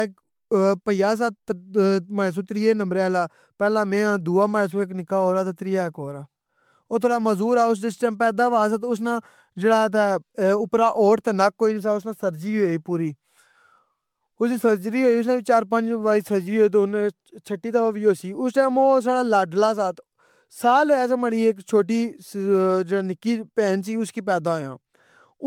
ہیک پیا سا میسے ترے نمبر آلا، پہلا میں آں دواں ماڑے سو نکا ہور اے تریا ہیک ہور اے۔ او تھوڑا معزور اے او جس ٹائم پیدا ہویا سا تے اسنا جیڑا تے اے اپر ہور تے نک کوئی نا سا اسنا تے اسدی سرجری ہوئی پوری، اس نی سرجری ہوئی اس نی وی چار پنجھ واری سرجری ہوئی، ہن چھٹی دفعہ وی ہوسی۔ اس ٹائم او ساڑا لاڈلہ سا، سال ہویا سا تے او ماڑی چھوٹی جیڑی نکی پین سی اس کی پیدا ہویاں۔